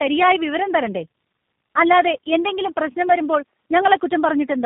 ശരിയായ വിവരം തരണ്ടേ; അല്ലാതെ എന്തെങ്കിലും പ്രശ്നം വരുമ്പോൾ ഞങ്ങളെ കുറ്റം പറഞ്ഞിട്ടെന്താ?